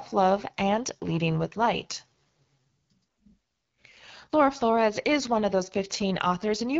love, and leading with light. Laura Flores is one of those 15 authors, and you